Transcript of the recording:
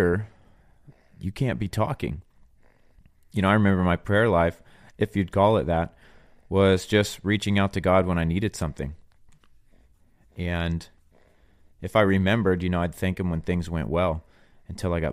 you can't be talking. You know, I remember my prayer life, if you'd call it that, was just reaching out to God when I needed something. And if I remembered, you know, I'd thank Him when things went well until I got